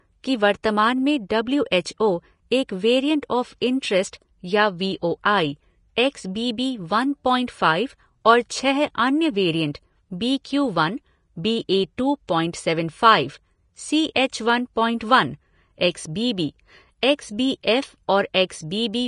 कि वर्तमान में डब्ल्यू एच ओ एक वेरिएंट ऑफ़ इंटरेस्ट या V O I, X B B one point five और छह अन्य variant B Q one, B A two point seven five, C H one point one, XBB, X B F और X B B